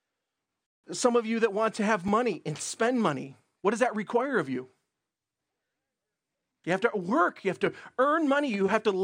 Some of you that want to have money and spend money, what does that require of you? You have to work, you have to earn money, you have to